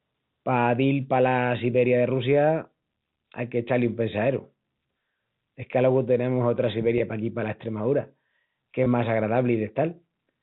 Pa dil pala Siberia de Russia ai qu'echá-li un pensaeru. Es qu'alogu tenemus otra Siberia paquí pala Estremaúra que es más agradabli d'estal.